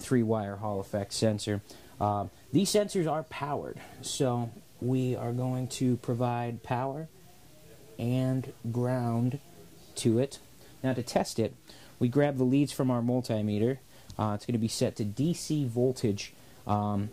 three-wire Hall effect sensor. Uh, these sensors are powered, so we are going to provide power and ground to it. Now to test it, we grab the leads from our multimeter. Uh, it's going to be set to DC voltage um,